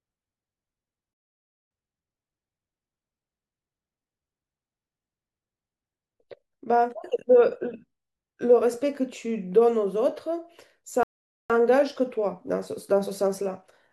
Bah, le, le respect que tu donnes aux autres, ça engage que toi dans ce, dans ce sens-là.